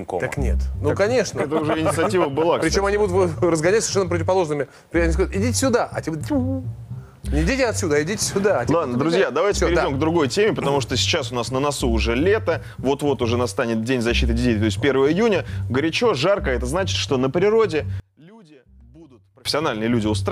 Так нет. Ну, так, конечно. Это уже инициатива была, Причем они будут разгонять совершенно противоположными. Они скажут, идите сюда, а тебе... Не идите отсюда, идите сюда. Типа, Ладно, друзья, давайте Все, перейдем да. к другой теме, потому что сейчас у нас на носу уже лето, вот-вот уже настанет День защиты детей, то есть 1 июня. Горячо, жарко, это значит, что на природе люди будут, профессиональные люди